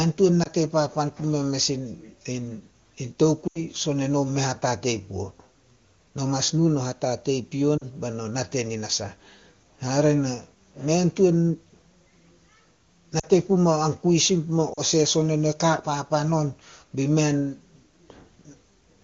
Mei tuan nate papan pumao mes in- in tokui, son eno i mei a hatatei puo. No mas nu no hatatei i pion beno nu nin nasah. Hare ne mei tuan nate pumao kui sin pumao hose son eno ka papan on. Bei mei an